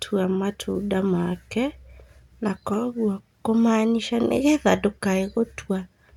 matunda make, na kwoguo kũmaanisha nĩgetha ndũkage gũtua